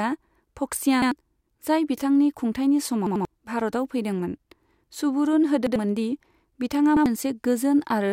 Faxian, जाय बिथांनि खुंथाइनि समाव भारतआव फैदोंमोन, सुबुरुन होदोंमोन दि बिथाङा मोनसे गोजोन आरो